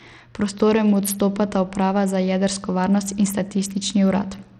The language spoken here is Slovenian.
Prostore mu odstopata uprava za jedrsko varnost in Statistični urad.